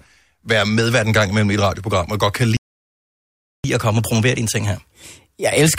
være hver en gang mellem et radioprogram, og godt kan lide at komme og promovere dine ting her? jeg